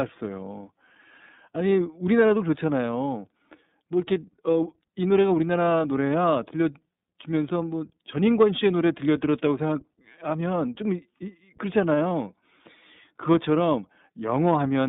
봤어요. 아니, 우리나라도 그렇잖아요. 뭐 이렇게, 어, 이 노래가 우리나라 노래야 들려주면서 뭐 전인권 씨의 노래 들려들었다고 생각하면 좀 이, 이, 그렇잖아요. 그것처럼 영어 하면